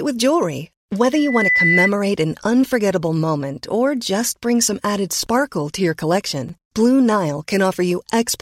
with jewelry. Whether you want to commemorate an unforgettable moment or just bring some added sparkle to your collection, Blue Nile can offer you expert